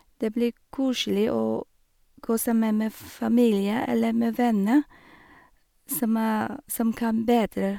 Det blir koselig å kose meg med familie eller med venner som er som kan bedre